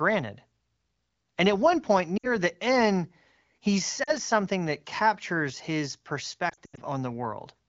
granted. And at one point near the end, he says something that captures his perspective on the world.